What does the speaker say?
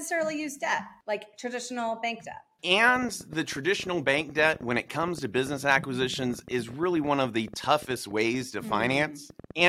necessarily use debt like traditional bank debt and the traditional bank debt when it comes to business mm-hmm. acquisitions is really one of the toughest ways to mm-hmm. finance mm-hmm. and